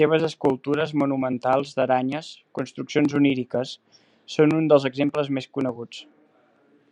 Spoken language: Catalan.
seves escultures monumentals d'aranyes, construccions oníriques, són un dels exemples més coneguts.